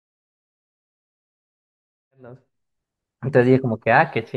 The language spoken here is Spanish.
súper triviales para conocerlos. Entonces dije como que, ah, qué